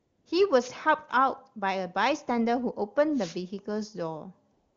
he was helped out by a bystander who opened the vehicle's door